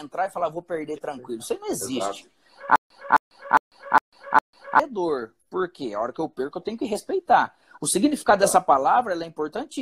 entrar e falar, vou perder tranquilo. Isso aí não existe. Exato. A perdedor. Por quê? A hora que eu perco, eu tenho que respeitar. O significado dessa palavra é importantíssimo.